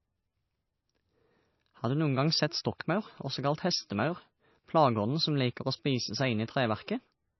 Har du noen gang sett stokkmaur, også kalt hestemaur, plageånden som liker å spise seg inn i treverket?